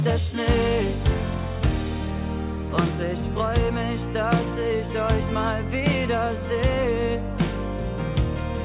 der Schnee. Und ich freue mich, dass ich euch mal wieder sehe.